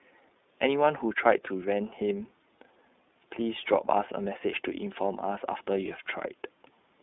anyone who tried to rent him please drop us A message to inform us after you've tried